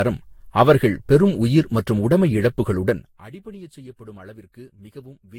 அவர்கள் பெரும் உயிர் மற்றும் உடைமை இழப்புகளுடன் அடிபணியச் செய்யப்படும் அளவிற்கு மிகவும்